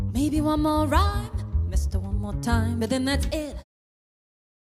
Maybe one more rhyme, mister, one more time, but then that's it.